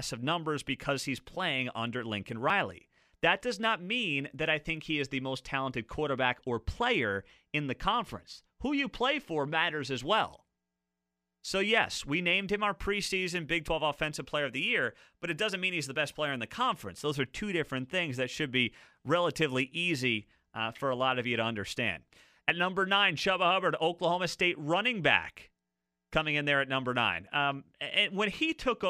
numbers because he's playing under Lincoln Riley. That does not mean that I think he is the most talented quarterback or player in the conference. Who you play for matters as well. So, yes, we named him our preseason Big 12 Offensive Player of the Year, but it doesn't mean he's the best player in the conference. Those are two different things that should be relatively easy uh, for a lot of you to understand. At number nine, Chuba Hubbard, Oklahoma State running back, coming in there at number nine. Um, and when he took